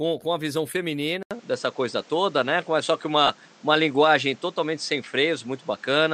com, com a visão feminina dessa coisa toda, né? Com, é só que uma, uma linguagem totalmente sem freios, muito bacana.